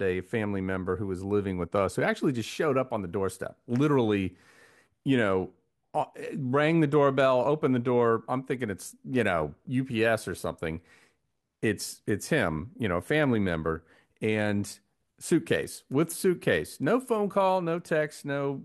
a family member who was living with us who actually just showed up on the doorstep, literally you know, uh, rang the doorbell, opened the door. I'm thinking it's, you know, UPS or something. It's it's him, you know, a family member and suitcase with suitcase. No phone call, no text, no